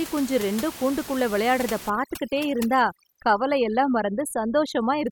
குஞ்சு ரெண்டும் கூண்டுக்குள்ள விளையாடறது பார்த்துகிட்டே இருந்தா, கவலை எல்லாம் மறந்து சந்தோஷமா